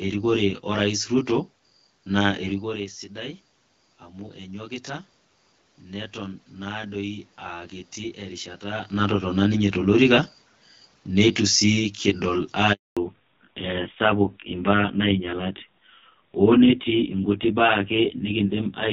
erikore orais Ruto, naa erikore sidai amu enyokita, neton naadoi aa kiti naa erishata natotona ninye tolorika, neitu sii kidol aajo sapuk imbaa nainyalate, oo netii inkuti baa ake nekindim